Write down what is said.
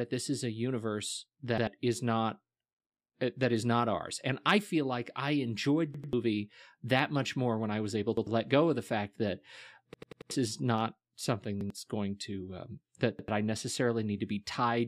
it. This is a universe that is not uh, that is not ours. And I feel like I enjoyed the movie that much more when I was able to let go of the fact that that this is not something that's going to um, that that I necessarily need to be tied